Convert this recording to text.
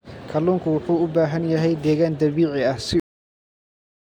Kalluunku wuxuu u baahan yahay deegaan dabiici ah si